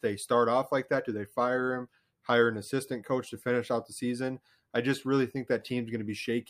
they start off like that? Do they fire him, hire an assistant coach to finish out the season? I just really think that team's going to be shaky,